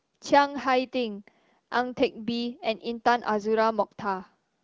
Chiang Hai Ding Ang Teck Bee and Intan Azura Mokhtar